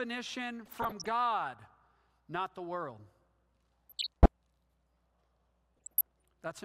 definition from God, not the world. That's